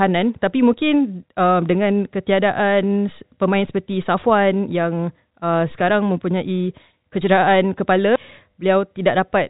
pertahanan tapi mungkin uh, dengan ketiadaan pemain seperti Safwan yang uh, sekarang mempunyai kecederaan kepala beliau tidak dapat